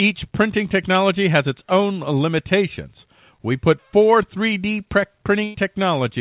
Each printing technology has its own limitations. We put four 3D printing technologies